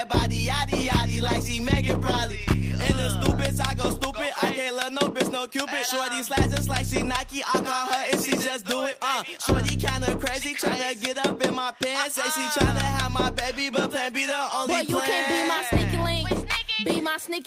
body yaddy yaddy like she Megan Bradley. Uh. In the stupid Cupid's no Cupid. Shorty slides just like she Nike. I call her and she just do it. Uh, shorty kinda crazy, tryna get up in my pants. Say she uh-uh. tryna have my baby, but plan B the only Boy, you can't be my sneaky link. Be my sneaky